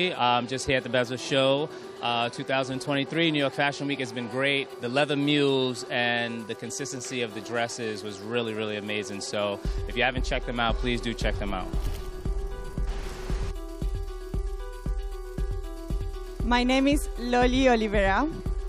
I'm just here at the Bevza Show. Uh, 2023 New York Fashion Week has been great. The leather mules and the consistency of the dresses was really, really amazing. So if you haven't checked them out, please do check them out. My name is Loli Olivera.